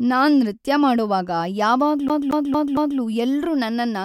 ನಾನ್ ನೃತ್ಯ ಮಾಡೋವಾಗ ಯಾವಾಗ್ಲೂ ಎಲ್ರೂ ನನ್ನನ್ನ